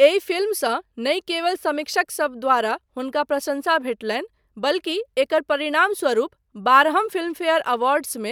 एही फिल्मसँ नहि केवल समीक्षकसब द्वारा हुनका प्रशंसा भेटलनि बल्कि एकर परिणामस्वरूप बारहम फिल्मफेयर अवार्ड्समे